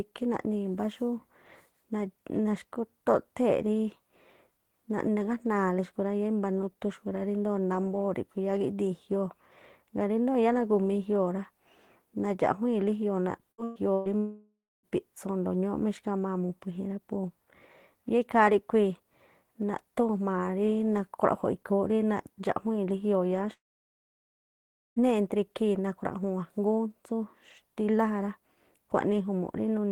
ikhí naꞌni bá xú naxkutóꞌtée̱ꞌ rí naꞌgájna̱a̱le xku̱ rá yáá i̱mba̱ núthu xku̱ rá, ríndo̱o nambóo̱ ríꞌkhui̱ rá yáá gíꞌdii̱n i̱jioo̱. Ŋgaa̱ ríndo̱o yáá nagu̱mii i̱joo̱ rá, nadxaꞌjuíi̱nlí i̱jioo̱ naꞌthúu̱n rí mu̱piꞌtsu ajndo̱o ñúúꞌ má ixkhamaa̱ muphu̱ i̱ji̱n pu yáá ikhaa ríꞌkhui̱, naꞌthúu̱ jma̱a rí nakhruaꞌjo̱ꞌ ikhúún rí nadxaꞌjuíi̱nlí i̱jioo̱ yáá ethamijnée̱ entre ikhii̱n nakhrua̱juu̱n ajngúún tsú xtílá jará. Kuaꞌnii i̱jmu̱ꞌ rí nuni̱